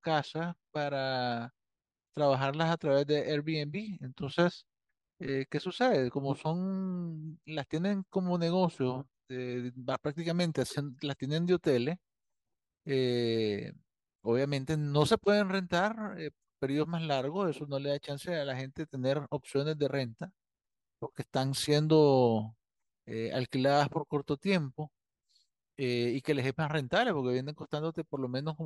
casas para trabajarlas a través de Airbnb. Entonces, eh, ¿qué sucede? Como son, las tienen como negocio, eh, va prácticamente, hacen- las tienen de hoteles, eh, obviamente no se pueden rentar eh, periodos más largos, eso no le da chance a la gente tener opciones de renta, porque están siendo eh, alquiladas por corto tiempo eh, y que les es más rentable porque vienen costándote por lo menos